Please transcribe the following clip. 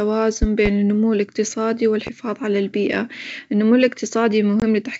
التوازن بين النمو الإقتصادي، والحفاظ على البيئة، النمو الإقتصادي مهم؛ لتحقيق